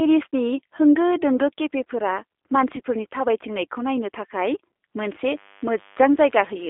पेरिसनि होंगो दोंगो केफेफोरा मानसिफोरनि थाबायथिंनायखौ नायनो थाखाय मोनसे मोजां जायगा होयो।